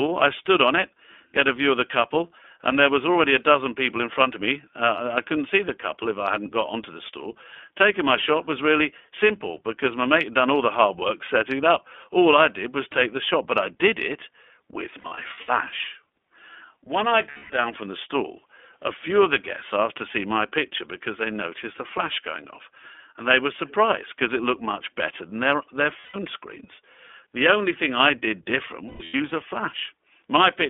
I stood on it, get a view of the couple, and there was already a dozen people in front of me. Uh, I couldn't see the couple if I hadn't got onto the stool. Taking my shot was really simple because my mate had done all the hard work setting it up. All I did was take the shot, but I did it with my flash. When I got down from the stool. A few of the guests asked to see my picture because they noticed the flash going off, and they were surprised because it looked much better than their, their phone screens. The only thing I did different was use a flash. My picture